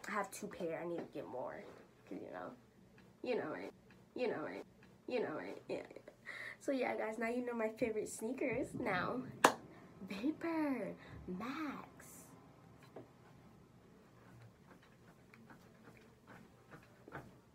I have two pair. I need to get more. Cause you know, you know it. You know it. You know it. Yeah. So yeah, guys, now you know my favorite sneakers. Now, Vapor Max.